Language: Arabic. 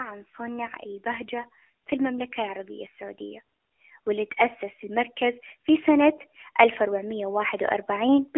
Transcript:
عن صنع البهجة في المملكة العربية السعودية واللي تأسس المركز في سنة 1441